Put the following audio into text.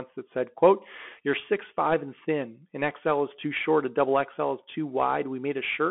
that said quote you're six five and thin an xl is too short a double xl is too wide we made a shirt